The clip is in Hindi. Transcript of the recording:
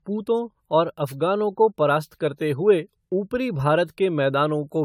राजपूतों और अफ़गानों को परास्त करते हुए ऊपरी भारत के मैदानों को